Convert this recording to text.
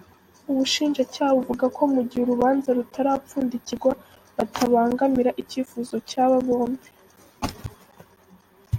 Ubushinjacyaha buvuga ko mu gihe urubanza rutarapfundikirwa batabangamira ikifuzo cy’aba bombi.